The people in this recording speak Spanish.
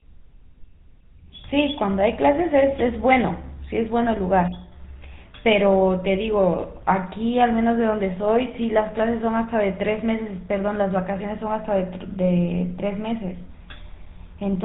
Sí, cuando hay clases es, es bueno, sí es bueno el lugar, pero te digo, aquí al menos de donde soy, sí las clases son hasta de tres meses, perdón, las vacaciones son hasta de, tr- de tres meses. Entonces,